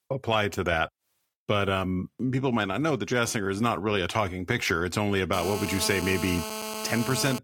apply to that. But um, people might not know the jazz singer is not really a talking picture. It's only about what would you say, maybe 10%